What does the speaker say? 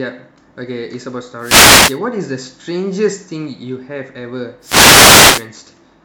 yup okay it's about stories okay what is the strangest thing you have ever seen or experienced